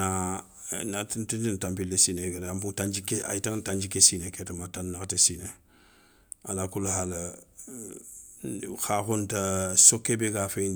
gana na ti ntini tampilé siné kéta an pouŋa tandji, ay taŋana tandjiké siné ma tanakhaté siné, alakoulouhal, khakho nta soké bé ga féyindini